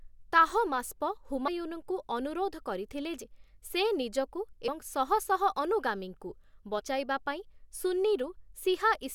Tahmasp, ହୁମାୟୁନଙ୍କୁ ଅନୁରୋଧ କରିଥିଲେ ସେ ନିଜକୁ ଏବଂ ଶହଶହ ଅନୁଗାମୀଙ୍କୁ ବଞ୍ଚାଇବା ପାଇଁ ସୁନ୍ନିରୁ ସିହା